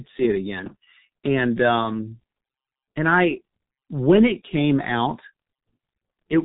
see it again, and um, and I, when it came out, it